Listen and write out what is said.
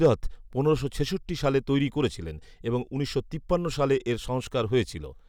পনেরোশো ছেষট্টি সালে তৈরি করেছিলেন এবং উনিশশো তিপ্পান্ন সালে এর সংস্কার হয়েছিল